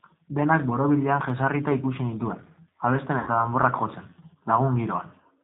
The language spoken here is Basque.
Denak borobilean jesarrita ikusi nituen, abesten danborrak jotzen, lagun-giroan.